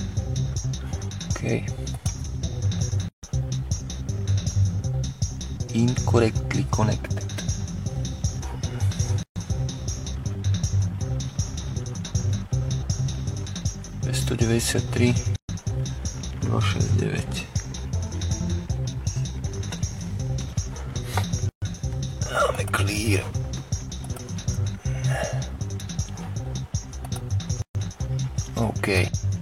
Okay. Incorrectly connected. Sto deväťdesiat tri, dva šesť deväť. Máme clear. Okay.